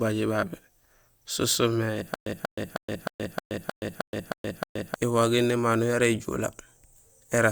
nubajé babé so soomé éwagéén émano yara éjoola,